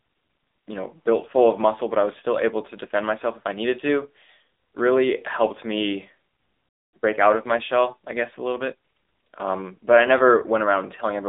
you know built full of muscle but i was still able to defend myself if i needed to really helped me break out of my shell, I guess, a little bit. Um, but I never went around telling everyone,